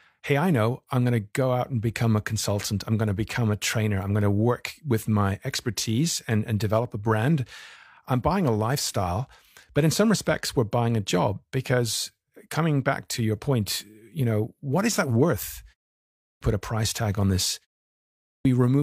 hey, I know, I'm going to go out and become a consultant. I'm going to become a trainer. I'm going to work with my expertise and, and develop a brand. I'm buying a lifestyle. But in some respects, we're buying a job because coming back to your point, you know, what is that worth put a price tag on this? we remove